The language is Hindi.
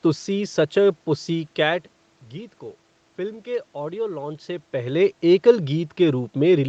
Tussi such a pussycat गीत को फ़िल्म के ऑडियो लॉन्च से पहले एकल गीत के रूप में